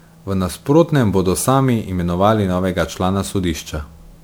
V nasprotnem bodo sami imenovali novega člana sodišča.